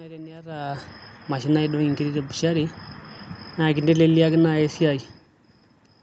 nai teniyata mashini naidong inkiri tebushari naa kinteleliaki nai esiae